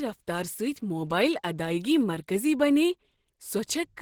رفتارٕ سۭتۍ موبایل ادایگی مرکزی بنییہ، سۄ چھےٚ